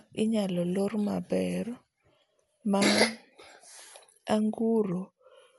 inyalo lor maber ma anguro